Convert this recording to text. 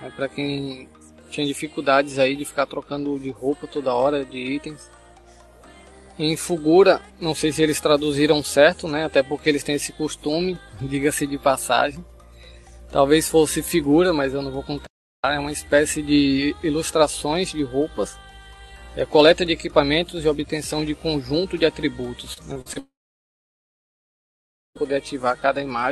É para quem tinha dificuldades aí de ficar trocando de roupa toda hora, de itens. Em Fugura, não sei se eles traduziram certo, né? Até porque eles têm esse costume, diga-se de passagem. Talvez fosse figura, mas eu não vou contestar. É uma espécie de ilustrações de roupas, é coleta de equipamentos e obtenção de conjunto de atributos. Né. Você poder ativar cada imagem.